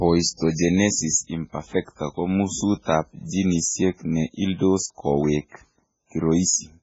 Osteogenesis imperfecta ko musuut ab genesiek ne ildos koweek kiroisi